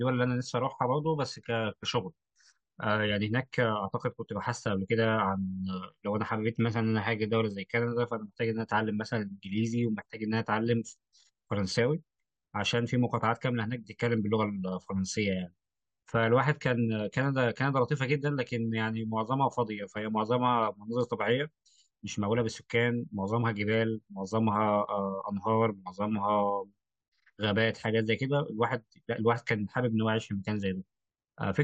الدول اللي انا نفسي اروحها برضه بس ك- كشغل آه يعني هناك آه، اعتقد كنت بحثت قبل كده عن آه، لو انا حبيت مثلا ان انا هاجي دوله زي كندا فانا محتاج ان انا اتعلم مثلا انجليزي ومحتاج ان انا اتعلم فرنساوي عشان في مقاطعات كامله هناك بتتكلم باللغه الفرنسيه يعني فالواحد كان كندا كندا لطيفه جدا لكن يعني معظمها فاضيه فهي معظمها مناظر طبيعيه مش مأهوله بالسكان معظمها جبال معظمها آه، انهار معظمها غابات حاجات زي كده الواحد لا الواحد كان حابب انه يعيش في مكان زي ده آه،